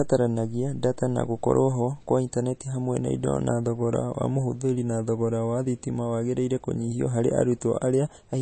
ibataranagia, ndata, na gũkorwo-ho kwa intaneti hamwe na indo na thogora wa mũhũthĩri na thogora wa thitima wagĩrĩire kũnyihio harĩ arutwo arĩa